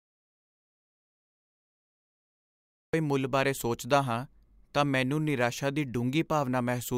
ਹੋਏ ਮੁੱਲ ਬਾਰੇ ਸੋਚਦਾ ਹਾਂ ਤਾਂ ਮੈਨੂੰ ਨਿਰਾਸ਼ਾ ਦੀ ਡੂੰਘੀ ਭਾਵਨਾ ਮਹਿਸੂਸ